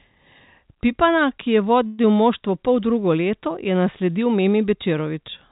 Pipana, ki je vodil moštvo poldrugo leto, je nasledil Memi Bečirovič.